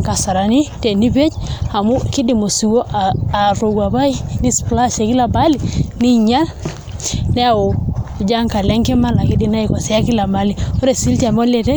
nkasarani amu kidim osiwuo apawuapai ni splash tekila mahali ninyal neyau enkalo enkima nakidim aikosea kilamaali ore si lchamorere